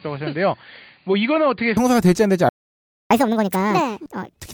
싶다고 하셨는데요. 뭐 이거는 어떻게 성사가 될지 안 될지 알 수 없는 거니까. 네. 어, 특히나